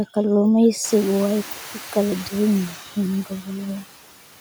kalluumaysigu way ku kala duwan yihiin gobollada.